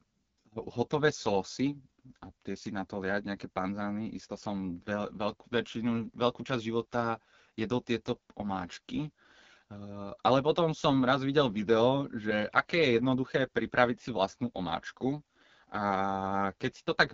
hotové sósy, a tie si na to liať nejaké panzány. Isto som veľ, veľkú, väčšinu, veľkú časť života jedol tieto omáčky. Uh, ale potom som raz videl video, že aké je jednoduché pripraviť si vlastnú omáčku. A keď si to tak